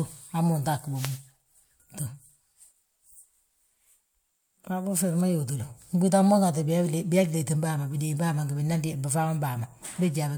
uu ttin wosa gjif, hama untaasgi bommu utów. Waabo feri ma yuutulu, gbúuta ma ŋatu biyaa, gliitim bàa ma, bidéem bâa ma ngi bifaamam bàa ma bég yaa